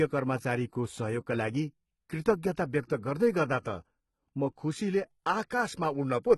कर्मचारीको सहयोगका लागि कृतज्ञता व्यक्त गर्दैगर्दा त म खुसीले आकाशमा उड्न पो